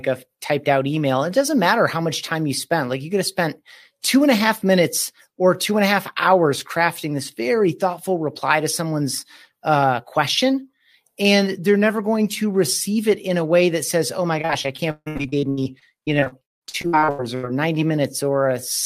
a typed out email. It doesn't matter how much time you spend. Like you could have spent two and a half minutes or two and a half hours crafting this very thoughtful reply to someone's uh, question. And they're never going to receive it in a way that says, Oh my gosh, I can't believe you gave me you know, two hours or 90 minutes or a